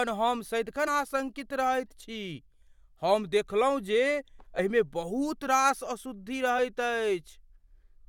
हम सदिखन आशंकित रहैत छी। हम देखलहुँ जे एहिमे बहुत रास अशुद्धि रहैत अछि।